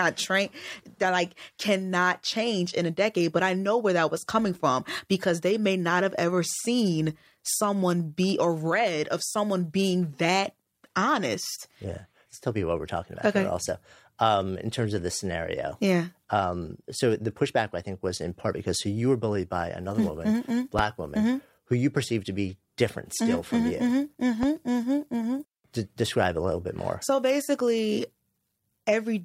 train, that like cannot change in a decade. But I know where that was coming from because they may not have ever seen someone be or read of someone being that honest. Yeah. Let's tell people what we're talking about okay. also. Um, in terms of the scenario. Yeah. Um, so the pushback, I think, was in part because so you were bullied by another mm-hmm, woman, mm-hmm, black woman, mm-hmm. who you perceived to be different mm-hmm, still from mm-hmm, you. D- describe a little bit more. So basically, every